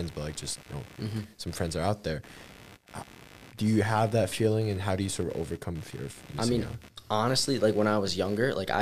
but like just you know, mm-hmm. some friends are out there. Uh, do you have that feeling, and how do you sort of overcome fear of? I mean, out? honestly, like when I was younger, like I